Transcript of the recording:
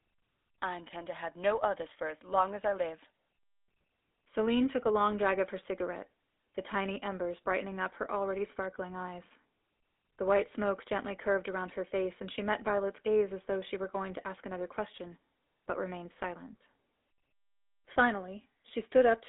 I intend to have no others for as long as I live. Celine took a long drag of her cigarette, the tiny embers brightening up her already sparkling eyes. The white smoke gently curved around her face, and she met Violet's gaze as though she were going to ask another question, but remained silent. Finally, she stood up to